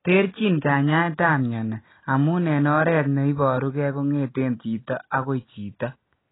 Terchin kanyaetap mioni amun en oret ne iporuge kongeten chito agoi chito.